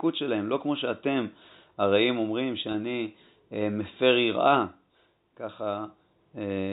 שלהם, לא כמו שאתם הרעים אומרים שאני אה, מפר יראה, ככה אה,